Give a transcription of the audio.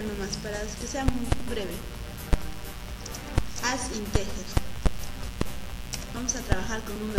más, para que sea muy breve. As integer. Vamos a trabajar con